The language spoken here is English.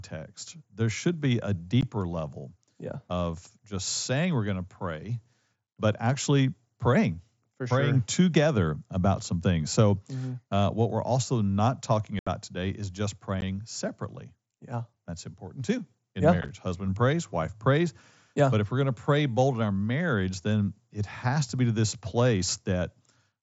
context, there should be a deeper level yeah. of just saying we're going to pray, but actually praying, For praying sure. together about some things. So, mm-hmm. uh, what we're also not talking about today is just praying separately. Yeah, that's important too in yeah. marriage. Husband prays, wife prays. Yeah. But if we're going to pray bold in our marriage, then it has to be to this place that